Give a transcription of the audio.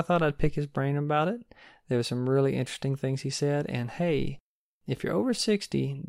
thought I'd pick his brain about it. There were some really interesting things he said. And hey, if you're over 60,